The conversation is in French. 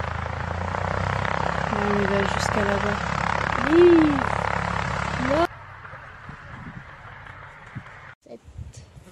Ah, va jusqu'à là-bas. Oui.